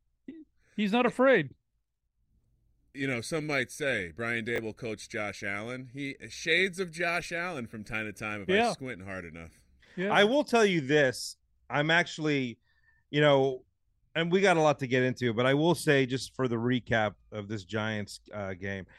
He's not afraid you know, some might say Brian Daboll coached Josh Allen. He shades of Josh Allen from time to time if yeah. I squint hard enough. Yeah. I will tell you this. I'm actually, you know, and we got a lot to get into, but I will say just for the recap of this Giants uh, game,